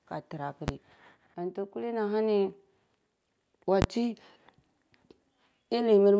ka tara kari antu kali ni ahani watsi nimir